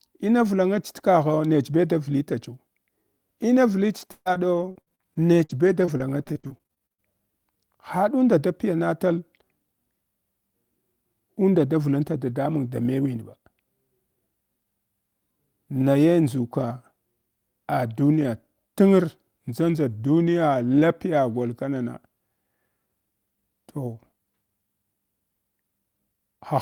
ina vlangach e kagho nechbe da vlitachu ina vlich e’ yaɗo nechbe da vlana tachu haɗunda da piyanatal unda davlnta dadamang da mewin ba naye ndʒuka ah duniya tangr ndʒa duniya lapiya lapiya gol kana na toh